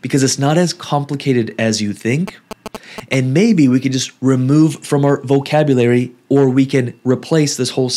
because it's not as complicated as you think. And maybe we can just remove from our vocabulary or we can replace this whole